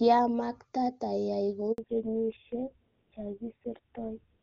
kiamaktaat ayai kounikenyisiek chakisirtoi